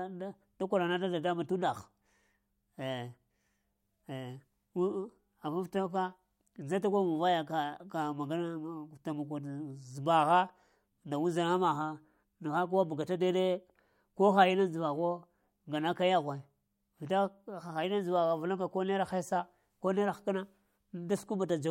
da-da da koranata dadambuŋ tun-ndagh, eh-eh aŋ-aŋ avaftaka dzataka-ka-ka makata dzebagha, nda uzaŋga magha nəgha ko buga təd diyaɗe, ko ha innaŋ dzəvaghwo ganaka yaghwe, vita haha inna dzəvagha vulunka ko naira hesa ko naira həkna da səku ɓata